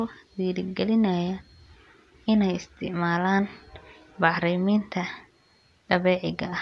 dhiirigelinayaa inay isticmaalaan bacriminta dabiiciga ah.